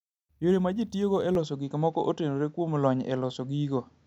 Yore ma ji tiyogo e loso gik moko, otenore kuom lony e loso gigo.